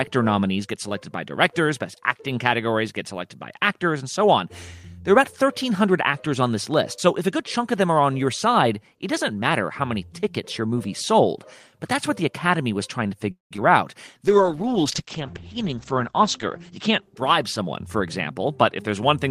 Director nominees get selected by directors, Best Acting categories get selected by actors, and so on. There are about 1,300 actors on this list, so if a good chunk of them are on your side, it doesn't matter how many tickets your movie sold. But that's what the Academy was trying to figure out. There are rules to campaigning for an Oscar. You can't bribe someone, for example, but if there's one thing